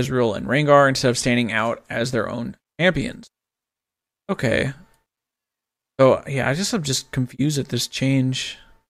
Ezreal and Rengar, instead of standing out as their own champions. Okay. So yeah, I just I'm just confused at this change.